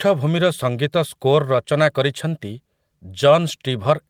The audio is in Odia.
ପୃଷ୍ଠଭୂମିର ସଙ୍ଗୀତ ସ୍କୋର୍ ରଚନା କରିଛନ୍ତି ଜନ୍ ଷ୍ଟିଭର୍